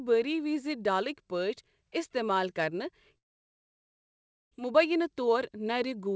باری وِزِ ڈالٕکۍ پٲٹھۍ استعمال كرنہٕ مبیعنہٕ طور نرِ